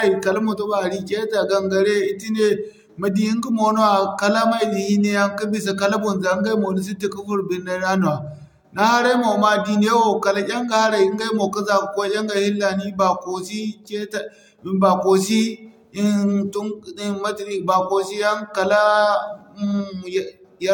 kala ma to Barite, da Gangare, Tine, ma di ɲga mo nooya kala Mai-naini yaŋ ka bisa kala Bunza ɲgay mo ni sintin ka furo birni ra nooya. Nee haray mo ma di neewo kala Yanga haray ɲga mo ka za ka'koy yaŋga Fulani, Baakosi, Ceta Baakosi